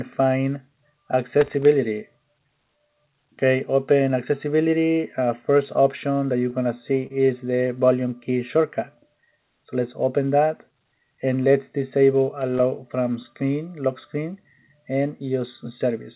find accessibility. Okay, open accessibility. Uh, first option that you're gonna see is the volume key shortcut. So let's open that and let's disable allow from screen, lock screen and use service